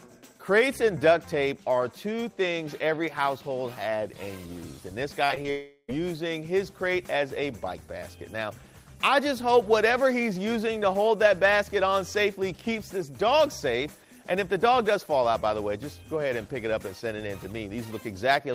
crates and duct tape are two things every household had and used. And this guy here using his crate as a bike basket. Now, I just hope whatever he's using to hold that basket on safely keeps this dog safe and if the dog does fall out, by the way, just go ahead and pick it up and send it in to me. These look exactly